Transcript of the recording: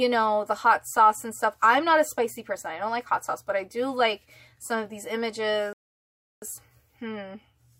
you know, the hot sauce and stuff. I'm not a spicy person. I don't like hot sauce, but I do like some of these images. Hmm.